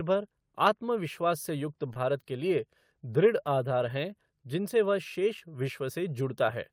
आत्मविश्वास से युक्त भारत के लिए दृढ़ आधार हैं जिनसे वह शेष विश्व से जुड़ता है